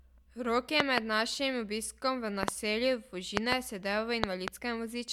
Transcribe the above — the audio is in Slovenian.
Rok je med našim obiskom v naselju Fužine sedel v invalidskem vozičku.